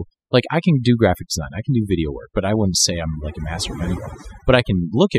like I can do graphic design, I can do video work, but I wouldn't say I'm like a master of any of them. But I can look